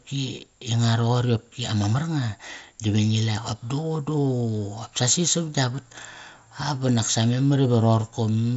opki inga roqori opki ama mar nga, di re ngi la iqop duququ qop sasi sava gia vat. A ba nak sa memar iva roqorko, memar